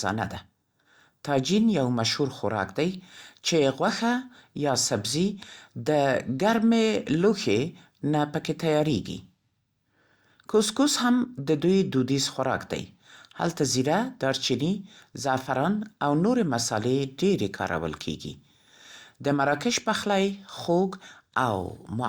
خزانه ده. «تاجین» یو مشهور خوراک دی، چې غوښه یا سبزي د ګرمې لوښې نه پکې تیارېږي. «کوسکوس» هم د دوی دودیز خوراک دی. هلته زیره، دارچیني، زعفران او نورې مصالحې ډېرې کارول کېږي. د مراکش پخلی خوږ او